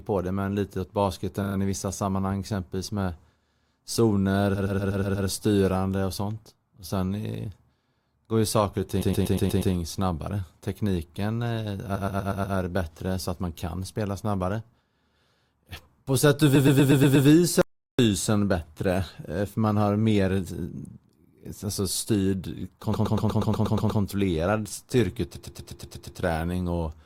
på det men lite åt basketen i vissa sammanhang exempelvis med zoner, styrande och sånt. Och sen går ju saker och ting snabbare. Tekniken eh, är bättre så att man kan spela snabbare. På sätt och vis är fysen bättre. Eh, för man har mer eh, alltså styrd, kontrollerad styrketräning och